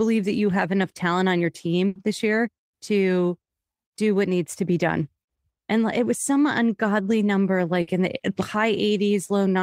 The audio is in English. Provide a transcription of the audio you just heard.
believe that you have enough talent on your team this year to do what needs to be done? And it was some ungodly number, like in the eh, high 80s, low